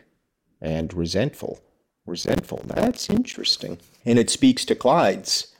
and resentful. Resentful, that's interesting. And it speaks to Clyde's